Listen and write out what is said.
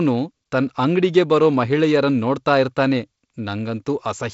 ತನ್ ಅಂಗ್ಡಿಗೆ ಬರೋ ಮಹಿಳೆಯರನ್ ನೋಡ್ತಾ ಇರ್ತಾನೆ ನಂಗಂತೂ